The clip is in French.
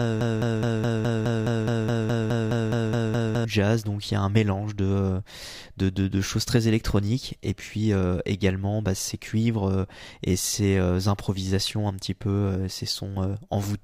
jazz donc il y a un mélange de de, choses très électroniques et puis également bah, ces cuivres et ces improvisations un petit peu ces sons